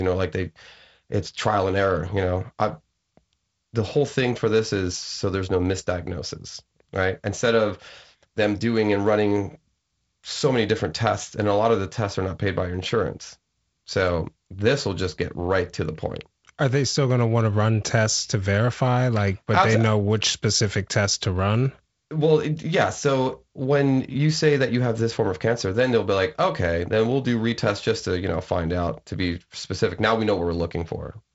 you know like they it's trial and error you know I, the whole thing for this is so there's no misdiagnosis right instead of them doing and running so many different tests and a lot of the tests are not paid by your insurance so this will just get right to the point are they still going to want to run tests to verify, like, but they know which specific test to run? Well, yeah. So when you say that you have this form of cancer, then they'll be like, okay, then we'll do retest just to, you know, find out to be specific. Now we know what we're looking for,